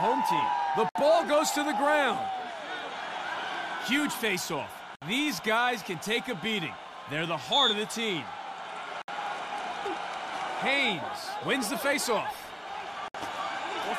home team. The ball goes to the ground. Huge face-off. These guys can take a beating. They're the heart of the team. Haynes wins the faceoff.